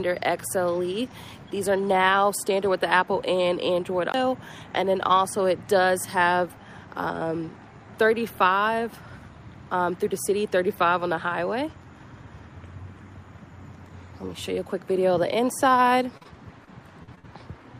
XLE. These are now standard with the Apple and Android Auto. And then also it does have um, 35 um, through the city, 35 on the highway. Let me show you a quick video of the inside.